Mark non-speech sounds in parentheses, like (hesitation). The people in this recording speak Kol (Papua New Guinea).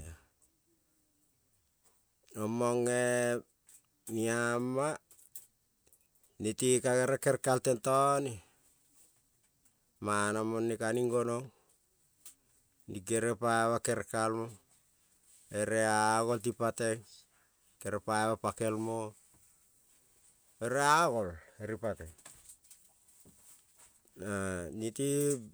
omange- i-ama nete ka gerel kerekal tentone mana kaning gonong, kere paima kerekalmo ere a gol tipateng kere paima pakel mo ere-a-gol ripateng, (hesitation) nete